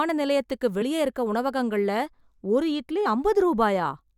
நிலையத்துக்கு வெளிய இருக்க உணவகங்கள்ல ஒரு இட்லி அம்பது ரூபாயா?